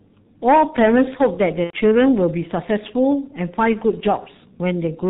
all parents hope that their children will be successful and find good jobs when they grow